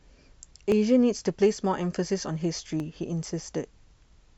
asia needs to place more emphasis on history he insisted